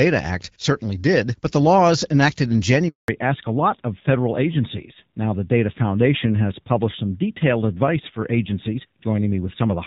Data Act certainly did, but the laws enacted in January ask a lot of federal agencies. Now, the Data Foundation has published some detailed advice for agencies. Joining me with some of the